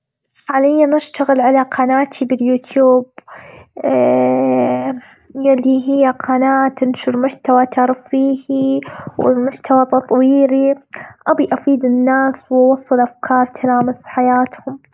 حاليًا أشتغل على قناتي باليوتيوب ياللي هي قناة تنشر محتوى ترفيهي، والمحتوى تطويري أبي أفيد الناس، وأوفر أفكار سلامة في حياتهم.